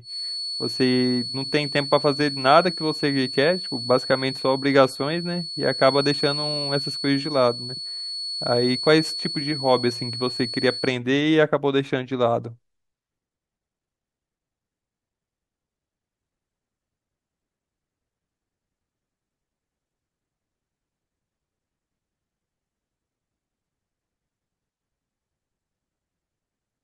você não tem tempo para fazer nada que você quer, tipo, basicamente só obrigações, né? E acaba deixando um, essas coisas de lado, né? Aí, quais tipo de hobby assim que você queria aprender e acabou deixando de lado?